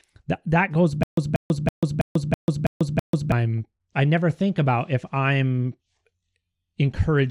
That, that goes back I'm, I never think about if I'm encouraging